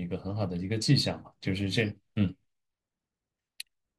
一个很好的一个迹象嘛，就是这，嗯